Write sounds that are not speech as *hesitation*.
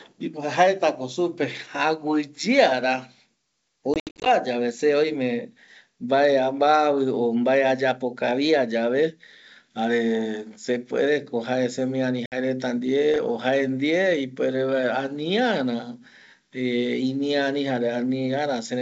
*noise* Jaetako supe aguiyeara oikua yave se oime mbae ambavi o mbae ayapo kavia yave jare sepuereko jae semiari jae reta ndie *hesitation* jaendie ipuere vaera, aniara *hesitation* imiari, jare aniara